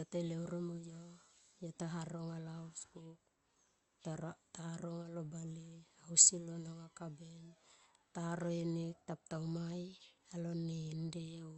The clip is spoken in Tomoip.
tata leuro mo yo yo taharo aunga lo auscook tara ha ro aunga lo bale ausi lon aunga kaben taharo e nek tapu tauami alo ne nde o